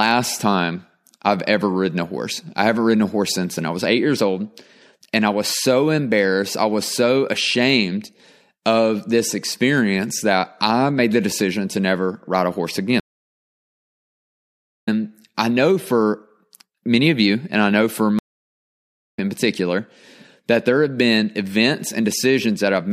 last time I've ever ridden a horse. I haven't ridden a horse since and I was eight years old. And I was so embarrassed. I was so ashamed of this experience that I made the decision to never ride a horse again. And I know for many of you, and I know for my in particular, that there have been events and decisions that I've